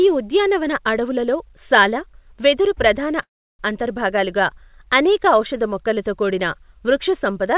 ఈ ఉద్యానవన అడవులలో సాల, వెదురు ప్రధాన అంతర్భాగాలుగా అనేక ఔషధ మొక్కలతో కూడిన వృక్షసంపద